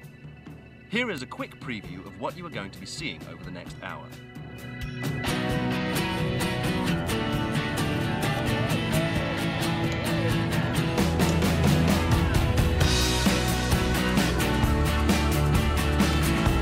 Here is a quick preview of what you are going to be seeing over the next hour.